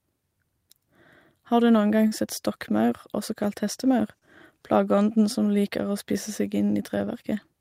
Har du noen gang sett stokkmaur, også kalt hestemaur, plageånden som liker å spise seg inn i treverket?